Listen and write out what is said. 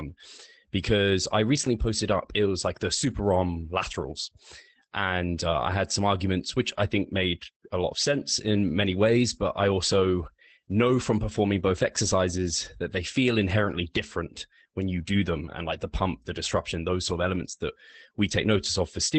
one because I recently posted up, it was like the Super ROM laterals. And uh, I had some arguments which I think made a lot of sense in many ways, but I also know from performing both exercises that they feel inherently different when you do them and like the pump the disruption those sort of elements that we take notice of for